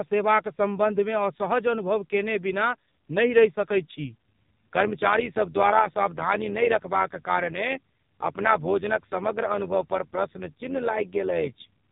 सेवाक सम्बन्धमे असहज अनुभव केने बिना नहि रहि सकैत छी, कर्मचारीसभ द्वारा सावधानी नहि रखबाक कारणेँ अपन भोजनक समग्र अनुभव पर प्रश्नचिन्ह लागि गेल अछि।